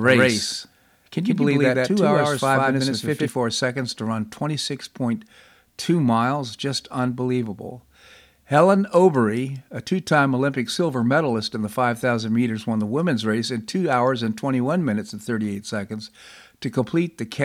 race. Can you believe that? Two hours, five minutes, and 54 seconds to run 26.2 miles. Just unbelievable. Helen Obery, a two time Olympic silver medalist in the 5,000 meters, won the women's race in 2 hours and 21 minutes and 38 seconds to complete the